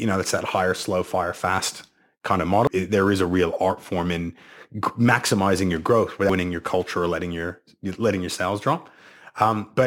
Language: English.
know that's that higher slow fire fast kind of model it, there is a real art form in g- maximizing your growth without ruining your culture or letting your letting your sales drop um, but